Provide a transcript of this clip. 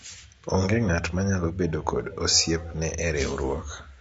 onge ng'at manyalo bedo kod osiepne e riwruok